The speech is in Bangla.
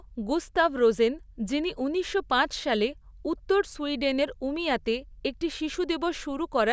গুস্তাভ রোসেন যিনি ঊনিশশো পাঁচ সালে উত্তর সুইডেনের উমিয়াতে একটি শিশু দিবস শুরু করার